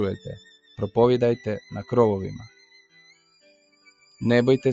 čujete, propovjedajte na krovovima. Ne bojte